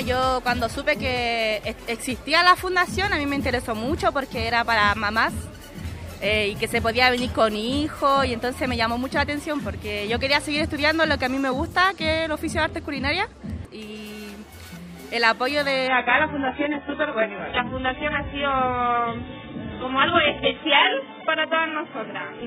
yo cuando supe que existía la fundación, a mí me interesó mucho porque era para mamás eh, y que se podía venir con hijo y entonces me llamó mucho la atención porque yo quería seguir estudiando lo que a mí me gusta, que es el oficio de artes culinarias y el apoyo de acá la fundación es súper bueno igual. La fundación ha sido como algo especial para todas nosotras y